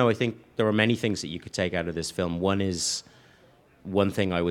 know. I think there are many things that you could take out of this film. One is one thing I was